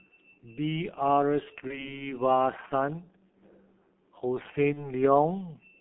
B R Sreenivasan Hossan Leong